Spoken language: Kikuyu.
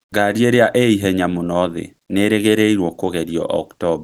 Ngari ĩrĩa ĩ ihenya mũno thĩ nĩĩrĩrĩgĩreruo kũgerio Oktomba